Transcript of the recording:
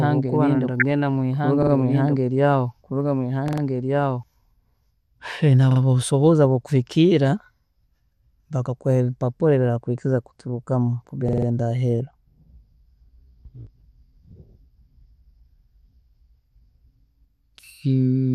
﻿Obwokuba noyenda kugenda mwiihanga erindi kuruga mwiihanga eryaawe, haine aboobusobozi abu okuhikiirra bakakuha ebipapuro ebirakwiikiriza kuturukamu kugenda aheru,